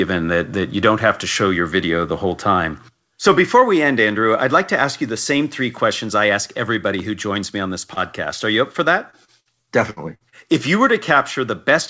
given that that you don't have to show your video the whole time. So before we end, Andrew, I'd like to ask you the same three questions I ask everybody who joins me on this podcast. Are you up for that? Definitely. If you were to capture the best